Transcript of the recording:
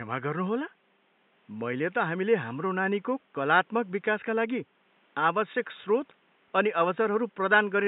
क्षमा गर्नुहोला? मैले त हामीले हाम्रो नानीको कलात्मक विकासका लागि आवश्यक स्रोत अनि अवसरहरू प्रदान